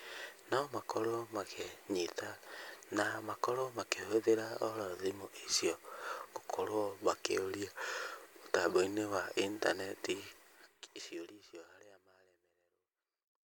No makorwo makĩnyita na makorwo makĩhũthĩra oro thimũ icio gũkorwo makĩũria mũtambo-inĩ wa intaneti ciũria icio harĩa maremererwo.